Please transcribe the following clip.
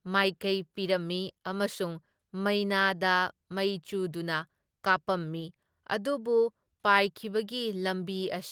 ꯃꯥꯏꯀꯩ ꯄꯤꯔꯝꯃꯤ ꯑꯃꯁꯨꯡ ꯃꯩꯅꯥꯗ ꯃꯩ ꯆꯨꯗꯨꯅ ꯀꯥꯞꯄꯝꯃꯤ, ꯑꯗꯨꯕꯨ ꯄꯥꯏꯈꯤꯕꯒꯤ ꯂꯝꯕꯤ